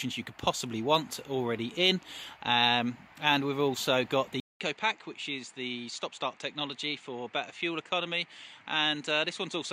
you could possibly want already in. Um, and we've also got the eco pack which is the stop start technology for better fuel economy and uh, this one's also